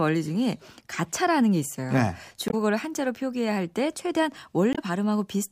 원리 중에 가차라는 게 있어요. 네. 주로 외국어를 한자로 표기해야 할 때 최대한 원래 발음하고 비슷하게